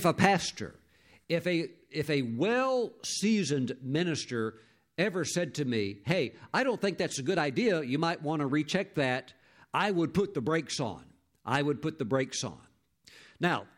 a pastor, if a, if a well seasoned minister ever said to me, Hey, I don't think that's a good idea, you might want to recheck that, I would put the brakes on. I would put the brakes on. Now,